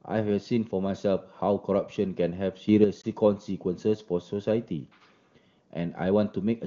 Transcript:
I have seen for myself how corruption can have serious consequences for society and I want to make a